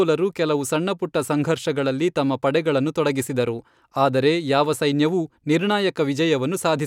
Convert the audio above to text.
ಕೆಲವು ಸಣ್ಣಪುಟ್ಟ ಸಂಘರ್ಷಗಳಲ್ಲಿ ತಮ್ಮ ಪಡೆಗಳನ್ನು ತೊಡಗಿಸಿದರು, ಆದರೆ ಯಾವ ಸೈನ್ಯವೂ ನಿರ್ಣಾಯಕ ವಿಜಯವನ್ನು